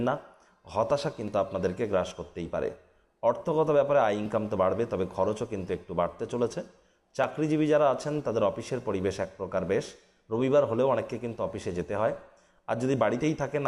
না হতাশা কিন্তু আপনাদেরকে গ্রাস করতেই পারে অর্থগত ব্যাপারে আয় ইনকাম তো বাড়বে তবে খরচও কিন্তু একটু বাড়তে চলেছে চাকরিজীবী যারা আছেন তাদের অফিসের পরিবেশ এক প্রকার বেশ রবিবার হলেও অনেককে কিন্তু অফিসে যেতে হয় আর যদি বাড়িতেই থাকেন